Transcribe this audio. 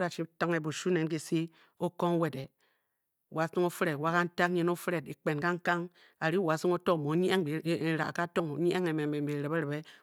da- da chi tinghe bushu nen kise o-ko nwede. wasung o- fìré wa kantig nyin, ofiré kpen kangkang. A- ring wasung oto mu onyeng ke n ra ke a tong, o- nyeng beh ribiri be,